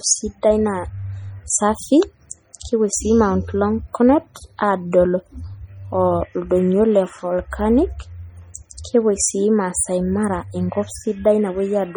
sidai naa safi kepuoi sii Mount Longonot aadol ildoinyio le Volcanic, kepuoi sii Maasai Mara enkop sidai napuoi